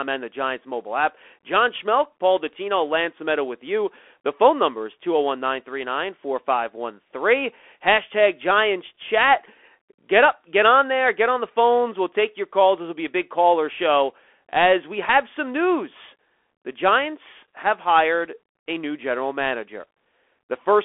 and the Giants mobile app. John Schmeelk, Paul Dottino, Lance Medow with you. The phone number is 201 939 4513. Hashtag Giants Chat. Get up, get on there, get on the phones. We'll take your calls. This will be a big caller show as we have some news. The Giants have hired a new general manager. The first